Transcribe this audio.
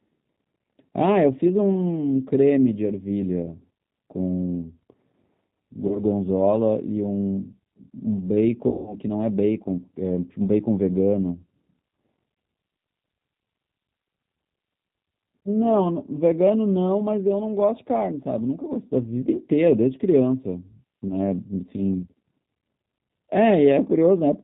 Ah, eu fiz um creme de ervilha com gorgonzola e um, um bacon que não é bacon, é um bacon vegano. Não, não- vegano não, mas eu não gosto de carne, sabe? Eu nunca gostei da vida inteira, desde criança, né? Assim, é, e é curioso, né? Porque